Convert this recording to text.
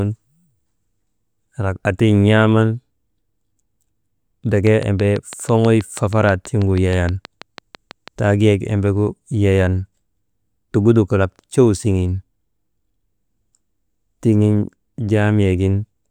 rakaten n̰aaman ndrekee embee foŋoy fafaraa tiŋgu yayan, taagiyegu embegu yayan tugudok kalak cow siŋen, tiŋin jaamiyegin